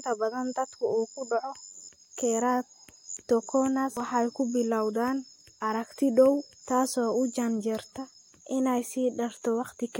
Inta badan dadka uu ku dhaco keratoconus waxay ku bilowdaan aragti dhow, taasoo u janjeerta inay ka sii darto waqti ka